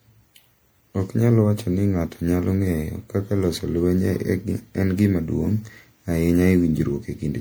Ok nyal wacho ni ng’ato nyalo ng’eyo kaka loso lweny en gima duong’ ahinya e winjruok e kind